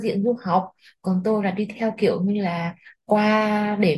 diện du học còn tôi là đi theo kiểu như là qua để